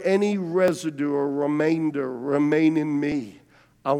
any residue or remainder remain in me. I